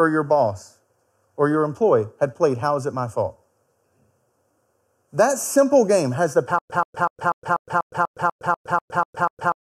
or your boss or your employee had played, how is it my fault? That simple game has the power